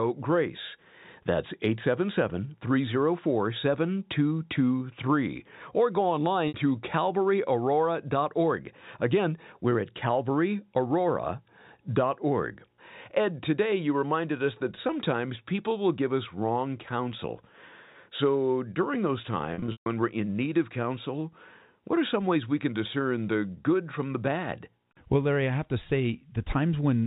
GRACE. That's 877 304 7223. Or go online to calvaryaurora.org. Again, we're at calvaryaurora.org. Ed, today you reminded us that sometimes people will give us wrong counsel. So, during those times when we're in need of counsel, what are some ways we can discern the good from the bad? Well, Larry, I have to say the times when